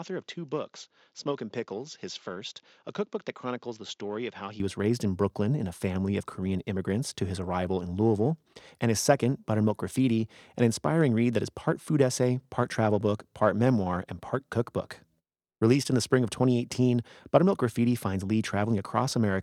author of two books Smoke and Pickles, his first, a cookbook that chronicles the story of how he was raised in Brooklyn in a family of Korean immigrants to his arrival in Louisville, and his second, Buttermilk Graffiti, an inspiring read that is part food essay, part travel book, part memoir, and part cookbook. Released in the spring of 2018, Buttermilk Graffiti finds Lee traveling across America